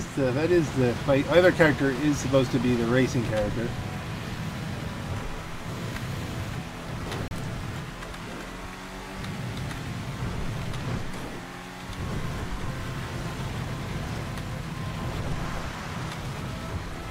the, that is the, like, either character is supposed to be the racing character.